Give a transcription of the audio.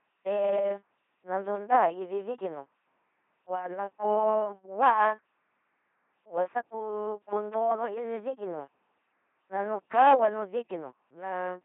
he na nunda ikidinó, nguana kó va'a nguaxa kú ko nrodo ikidinó, nu kanguá no dikinó